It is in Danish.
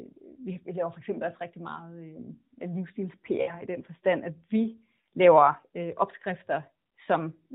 vi, vi laver for eksempel også rigtig meget øh, livsstils-PR i den forstand, at vi laver øh, opskrifter, som,